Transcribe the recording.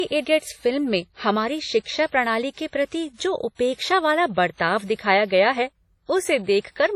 idiots' फिल्म में हमारी शिक्षा प्रणाली के प्रति जो उपेक्षा वाला बरताव दिखाया गया है उसे देख कर